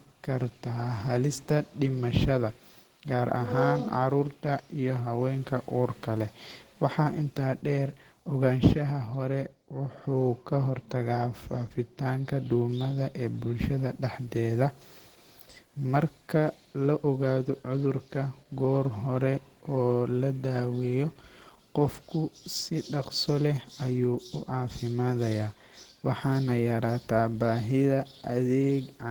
yarenkarta halista dimashada gaar ahan carurta iyo hawenka urka leh, waxa inta deer oganshaha hore wuxu kahortaga fafitanka duunada ee bulshada daxdeda, marka laogado cudurka gor hore oo ladaweyo gofku si dagso leh ayu facimadaya waxan yarataa bahida adeg